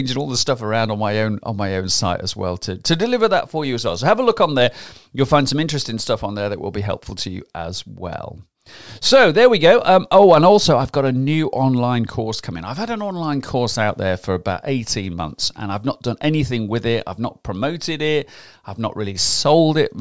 all the stuff around on my own, on my own site as well to, to deliver that for you as well. So have a look on there. You'll find some interesting stuff on there that will be helpful to you as well. So there we go. Um, oh, and also I've got a new online course coming. I've had an online course out there for about 18 months and I've not done anything with it. I've not promoted it. I've not really sold it